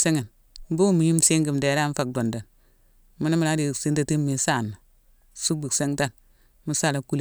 isighine. Mbughune migne nsigi ndhédane nfé dhune-dhune. Muna mu la déye sintatine muye isaana. Suckbu sintane, mu sa la kulé